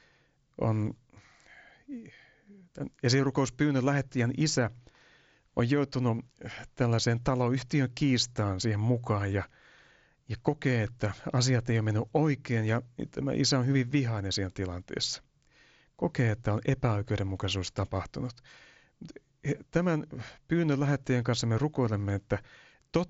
on esirukouspyynnön lähettäjän isä on joutunut tällaiseen taloyhtiön kiistaan siihen mukaan ja, ja kokee, että asiat ei ole mennyt oikein ja tämä isä on hyvin vihainen siinä tilanteessa. Kokee, että on epäoikeudenmukaisuus tapahtunut. Tämän pyynnön lähettäjän kanssa me rukoilemme, että –